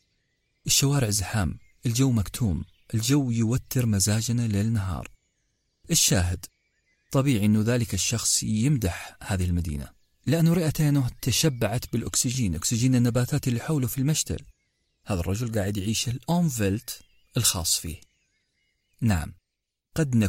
الشوارع زحام الجو مكتوم الجو يوتر مزاجنا ليل نهار الشاهد طبيعي أن ذلك الشخص يمدح هذه المدينة لأن رئتينه تشبعت بالأكسجين أكسجين النباتات اللي حوله في المشتل هذا الرجل قاعد يعيش الأونفيلت الخاص فيه نعم قد